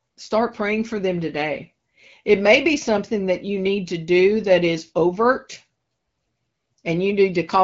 start praying for them today. It may be something that you need to do that is overt, and you need to call